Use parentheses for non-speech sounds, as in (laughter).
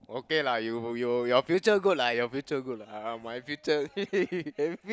okay lah you your your future good lah your future good lah my future (laughs) happy